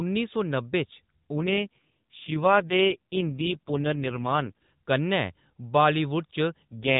उन्नी सौ नब्बै च उʼनें शिवा दे हिंदी पुनर्निर्माण कन्नै बालीवुड च गैं